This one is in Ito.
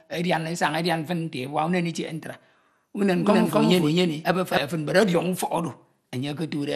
edian fín nte ebua, umen itiche ntro, unem nkọm afo enyene efefche fin but ọdiọñọ ufọk oro enye okotude